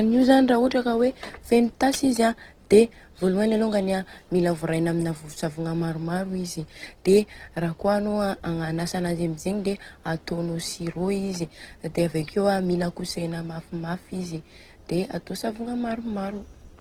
anio zany raha ohatra ka hoe feno tasy izy an dia voalohany alôngany an mila vorahina amina vovosavogna maromaro izy. Dia raha kôa anô an anasa ananjy amzegny dia atônô sur eau izy. Dia avekeo an mila kosehina mafymafy izy dia atô savogna maromaro.